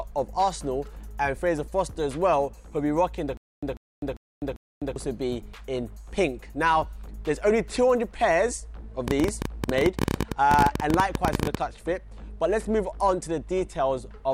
of Arsenal, and Fraser Forster as well, who'll be rocking the also be in pink. Now, there's only 200 pairs of these made, uh, and likewise for the clutch fit, but let's move on to the details of